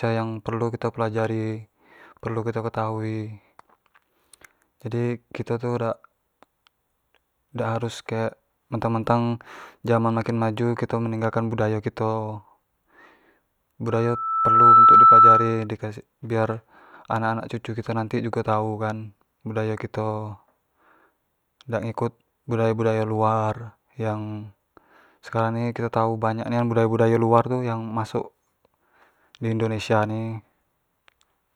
yang perlu kiot pelajari, perlu kito ketahui jadi kito tu dak dak harus kek mentang mentang zaman makin maju kito meninggal kan budayo kito budayo perlu untuk di pelajari, di kasih biar anak anak cucu kito nanti tau kan budayo kito, dak ngikut budayo budayo luar yangh sekarang ni kito tau banyak nian budayo budayo luar yang masuk ke indonesia ni